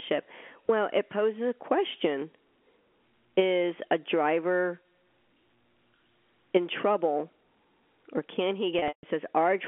ship. Well, it poses a question Is a driver in trouble or can he get? It says, Are